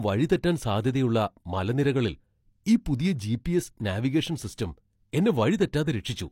വഴി തെറ്റാൻ സാധ്യതയുള്ള മലനിരകളിൽ ഈ പുതിയ ജി.പി.എസ്. നാവിഗേഷൻ സിസ്റ്റം എന്നെ വഴി തെറ്റാതെ രക്ഷിച്ചു